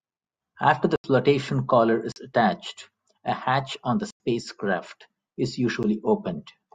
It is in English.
After the flotation collar is attached, a hatch on the spacecraft is usually opened.